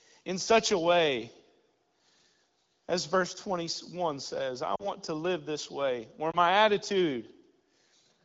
in such a way, as verse 21 says, I want to live this way, where my attitude